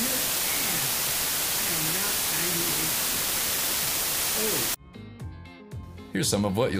Your ass. I am not 98 years old. Holy. Here's some of what you'll